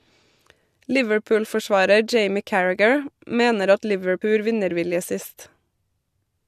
Liverpool-forsvarer Jamie Carragher mener at Liverpool pur vinnervilje sist.